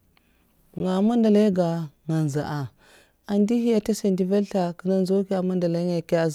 nga mandalai ga nga nzè a an ndihi atasa ndèvèl ta nkinnè nzau kè a mandalai n kè? A